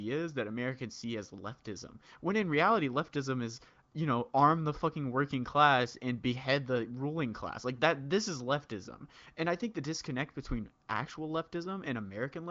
ideas that Americans see as leftism, when in reality, leftism is you know, arm the fucking working class and behead the ruling class. Like that this is leftism. And I think the disconnect between actual leftism and American